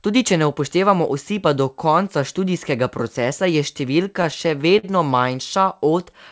Tudi če ne upoštevamo osipa do konca študijskega procesa, je številka še vedno manjša od